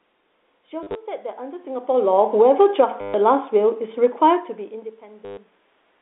she also said that under Singapore law whoever drafted the last will is required to be independent